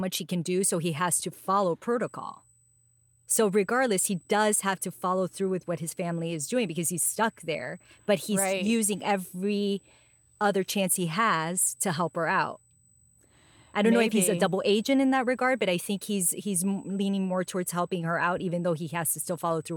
much he can do so he has to follow protocol so regardless he does have to follow through with what his family is doing because he's stuck there but he's right. using every other chance he has to help her out I don't Maybe. know if he's a double agent in that regard, but I think he's he's leaning more towards helping her out, even though he has to still follow through with what